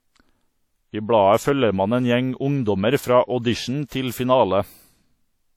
I bladet følger man en gjeng ungdommer fra audition til finale.